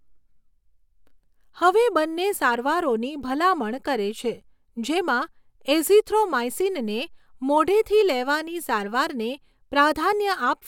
હવે બંને સારવારોની ભલામણ કરે છે, જેમાં એઝિથ્રોમાઇસીનને મોઢેથી લેવાની સારવારને પ્રાધાન્ય